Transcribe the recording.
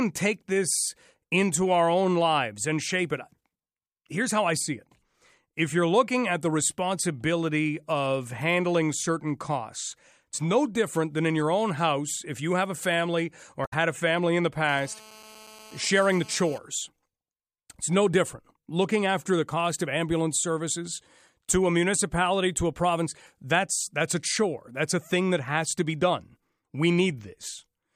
take this into our own lives and shape it, here's how I see it. If you're looking at the responsibility of handling certain costs, it's no different than in your own house if you have a family or had a family in the past sharing the chores. It's no different. Looking after the cost of ambulance services, to a municipality, to a province, that's, that's a chore. That's a thing that has to be done. We need this.